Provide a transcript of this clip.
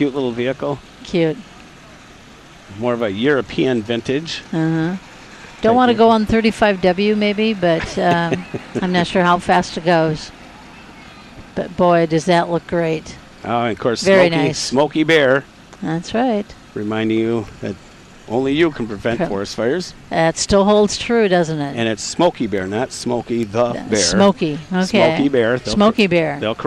cute little vehicle? Cute. More of a European vintage. Uh-huh. Don't want to go on 35W maybe, but um, I'm not sure how fast it goes. But boy, does that look great. Oh, and of course, Very smoky nice. smoky Bear. That's right. Reminding you that only you can prevent forest fires. That still holds true, doesn't it? And it's Smoky Bear, not Smoky the Bear. Smoky, okay. Smoky Bear. They'll Smoky Bear. They'll